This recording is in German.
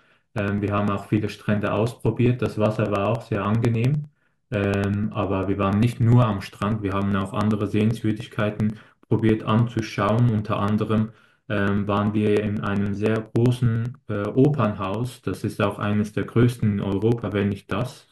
Ähm, wir haben auch viele Strände ausprobiert. Das Wasser war auch sehr angenehm. Ähm, aber wir waren nicht nur am Strand, wir haben auch andere Sehenswürdigkeiten probiert anzuschauen. Unter anderem ähm, waren wir in einem sehr großen äh, Opernhaus. Das ist auch eines der größten in Europa, wenn nicht das